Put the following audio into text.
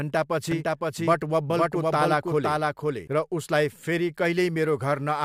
घन्टापछि बटवब्बलको ताला खोले र उसलाई 'फेरि कहिल्यै मेरो घर